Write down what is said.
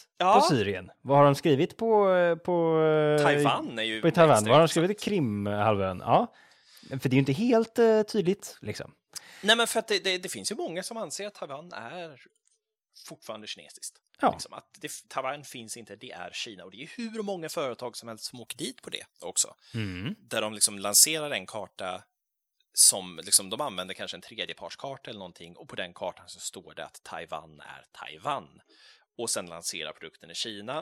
ja. på Syrien? Vad har de skrivit på... på eh, Taiwan är ju... På Taiwan. Vad har de skrivit i Krimhalvön? Ja. För det är ju inte helt uh, tydligt liksom. Nej, men för att det, det, det, finns ju många som anser att Taiwan är fortfarande kinesiskt. Ja. Liksom att det, Taiwan finns inte, det är Kina. Och det är hur många företag som helst som åker dit på det också. Mm. Där de liksom lanserar en karta som liksom, de använder kanske en tredjepartskarta eller någonting och på den kartan så står det att Taiwan är Taiwan. Och sen lanserar produkten i Kina